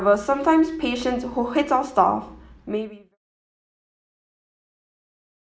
sometimes patients who hits our staff may be very unwell and have no insight